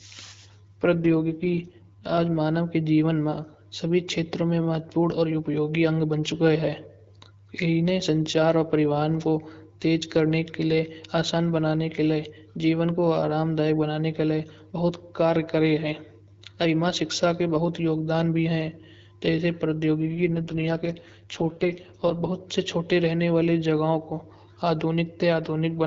प्रौद्योगिकी आज मानव के जीवन में सभी क्षेत्रों में महत्त्वपूर्ण और उपयोगी अंग बन चुके हैं। यहीं ने संचार परिवार को तेज करने के लिए आसान बनाने के लिए जीवन को आरामदायक बनाने के लिए बहुत कार्य करे हैं। आईईमए शिक्षा के बहुत योगदान भी हैं जैसे प्रौद्योगिकी नथुनिया के छोटे और बहुत से छोटे रहने वाले जगहों को आधुनिक ते आधुनिक